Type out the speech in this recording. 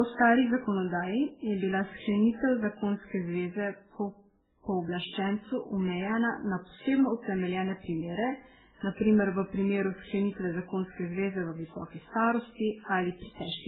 stari zakonodaji je bila sklenitev zakonske zveze po pooblaščencu omejena na posebno utemeljene primere, na primer v primeru sklenitve zakonske zveze v visoki starosti ali pri težki